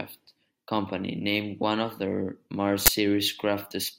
Company named one of their Mars series craft the